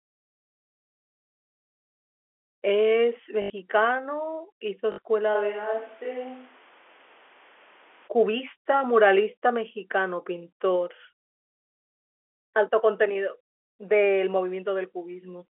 Es mexicano, hizo escuela de arte, cubista, muralista mexicano, pintor. Alto contenido del movimiento del cubismo.